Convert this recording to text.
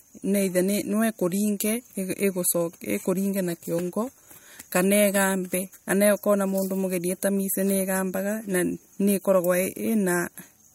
nwaikarige, igucoke ikuringe na kioga kana igmbe. Anayo ikana munda mugeni itamwici ni igambaga, niikoragwa inatugenii